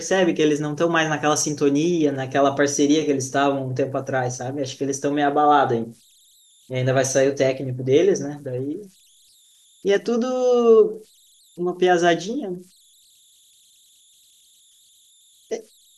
percebe que eles não estão mais naquela sintonia, naquela parceria que eles estavam um tempo atrás, sabe? Acho que eles estão meio abalados ainda. E ainda vai sair o técnico deles, né? Daí... E é tudo uma piazadinha, né?